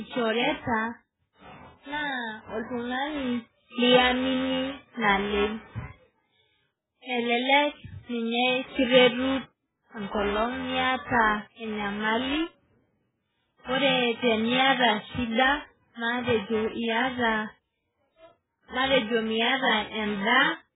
ilchoreta naa oltungani liamini naleng. elelek ninye kiretu enkolong' niata, enyamali ore tenkata shida matejo teniata matejo Miata edaa.